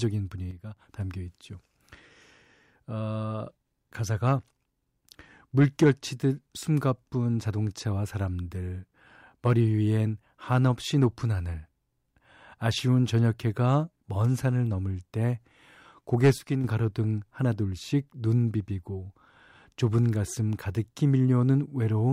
도회적인 분위기가 담겨 있죠. 어, 가사가 물결치듯 숨가쁜 자동차와 사람들, 머리 위엔 한없이 높은 하늘, 아쉬운 저녁해가 먼 산을 넘을 때 고개 숙인 가로등 하나둘씩 눈 비비고 좁은 가슴 가득히 밀려오는 외로움,